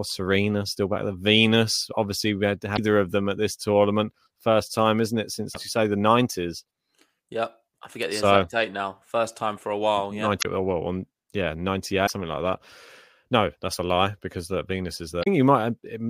Serena still back there, Venus. Obviously, we had to neither of them at this tournament. First time, isn't it, since, as you say, the 90s? Yep. I forget the so, exact date now. First time for a while. Yeah. 99, it was. Well, on, yeah, 98, something like that. No, that's a lie because the Venus is there. think you might, it